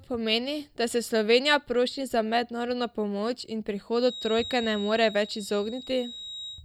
pomeni, da se Slovenija prošnji za mednarodno pomoč in prihodu trojke ne more več izogniti?